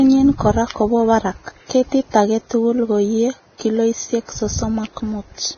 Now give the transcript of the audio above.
kora kobo barak. Ketit agetugul koiye kiloisiek sosom ok mut.